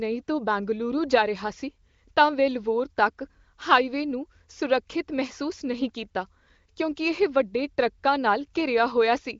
ਤੋਂ ਬੈਂਗਲੁਰੂ ਜਾ ਰਿਹਾ ਸੀ ਤਾਂ ਵੇਲਵੋਰ ਤੱਕ ਹਾਈਵੇਅ ਨੂੰ ਸੁਰੱਖਿਅਤ ਮਹਿਸੂਸ ਨਹੀਂ ਕੀਤਾ ਕਿਉਂਕਿ ਇਹ ਵੱਡੇ ਟਰੱਕਾਂ ਨਾਲ ਘਿਰਿਆ ਹੋਇਆ ਸੀ।